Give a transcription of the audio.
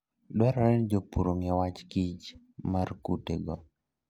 Dwarore ni jopur ong'e wach kich mar kutego.